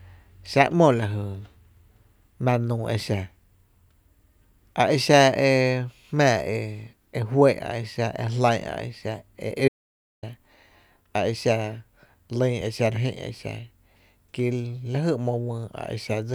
xáá’ ‘mo lajy mⱥⱥ nuu la ku e xa ae xa e jmⱥⱥ e e fɇé’ e jlá’n e xa e a exa e e re jï’ a e xa ki la jy ‘mo wÿÿ a e xa dsí